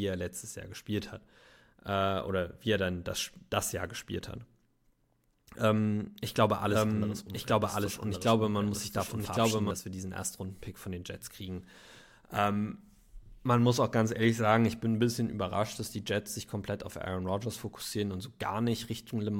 er letztes Jahr gespielt hat. Äh, oder wie er dann das, das Jahr gespielt hat. Ähm, ich glaube, alles andere ist unrealistisch. Und ich glaube, man muss sich davon verabschieden, dass wir diesen Erstrunden-Pick von den Jets kriegen. Ähm, man muss auch ganz ehrlich sagen, ich bin ein bisschen überrascht, dass die Jets sich komplett auf Aaron Rodgers fokussieren und so gar nicht Richtung Lamar